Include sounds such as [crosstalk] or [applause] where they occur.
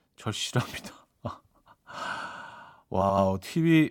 절실합니다. [laughs] 와우, TV.